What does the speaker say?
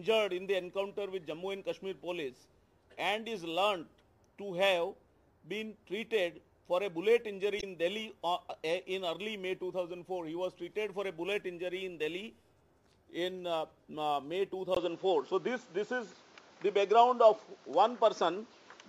injured in the encounter with Jammu and Kashmir police and is learnt to have been treated for a bullet injury in Delhi uh, eh, in early May 2004. He was treated for a bullet injury in Delhi in uh, uh May 2004. So this, this is the background of one person